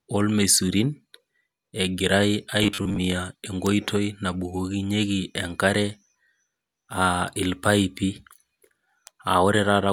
ormesurin, egirai aitumia enkoitoi nabukokinyeki enkare ah irpaipi. Ore taata